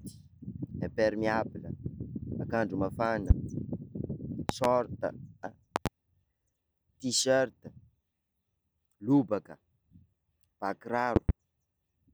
impermeable, akanjo mafana, sorta, t-shirt, lobaka, bakiraro.